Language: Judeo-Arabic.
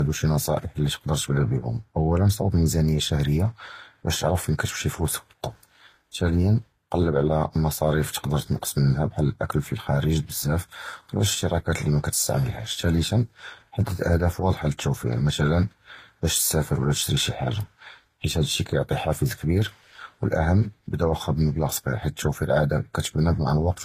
הָדּוּ שִׁי נְצִיחָאת לִי תְּקַדֵּר תִּבְדָא בִּיהוּם, אוּלָא סַרַף מִיזְ'אנִיָּה שְׁהֻרִיָּה בַּשּׁ תַּעְרַף כִּיפַּאש תִּמְשִי הַפְלוּסְכּ בַּלְדְבַּט, תִּנִיָּאן קַלֵּב עַל מְסַארִיף תְּקַדֵּר תִּנְקֵס מִןְהוּם בְּחָאל הָאֻכְּל הַחַ'ארִג בְּזַבַּא וְלָא אִשְתִּרָאקָּאת לִי מַאְקַתְסְתַעְמַלְהּוּם, תִּלְתִּיָּאן חַדֵּד אֻלְעֻ'דַאפ וַדָאחָה לִתְוַפֵּר מַאְשִי גִּ'ר בַּשּׁ תָּאכֵּל וְלָא תִּסַּאפֵֿר כִּיַּא הָדִּי שִׁי כִּיַּעְטִיְכּ חָאפְז קְבִיר, וְהָאֻכְּתִּר בְּדָא וְחַר מְבַלַּג סְגִיר כִּיַּא תְּוַפֵּר עָדָה כִּתְתַבְּנָא מַעַ הַוַקְת